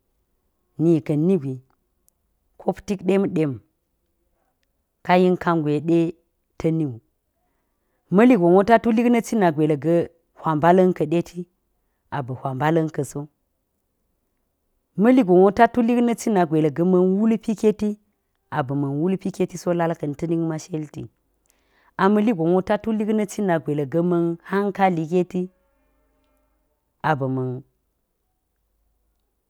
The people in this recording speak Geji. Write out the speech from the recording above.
nika̱n nigwi kopti ɗem-ɗem kayen kangwe de ta̱niwu. Ma̱ligonwo ta tulik na cina gwel ga hwa mbala̱n ka̱de ti ba̱ hwa mbala̱n kaso. Ma̱ligonwo tali nacina gwel ga ma̱n wulpi keti aba̱ ma̱n wulp ke ta̱so lak ka̱n ta nik ma sheli a ma̱li gonwo tatulik na cina gwel ga̱ ma̱n hankali keti aba man